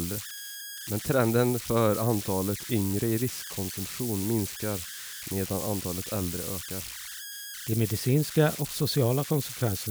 äldre. Men trenden för antalet yngre i riskkonsumtion minskar medan antalet äldre ökar. De medicinska och sociala konsekvenserna